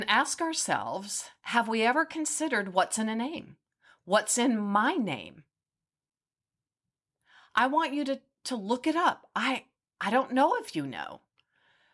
ask ourselves have we ever considered what's in a name? What's in my name? I want you to, to look it up. I, I don't know if you know.